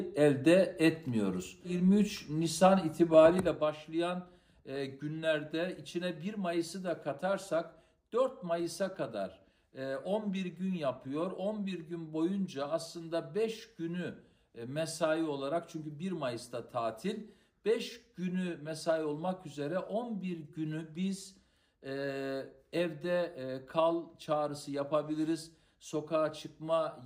elde etmiyoruz. 23 Nisan itibariyle başlayan e, günlerde içine 1 Mayıs'ı da katarsak 4 Mayıs'a kadar e, 11 gün yapıyor. 11 gün boyunca aslında 5 günü e, mesai olarak çünkü 1 Mayıs'ta tatil. 5 günü mesai olmak üzere 11 günü biz e, evde e, kal çağrısı yapabiliriz. Sokağa çıkma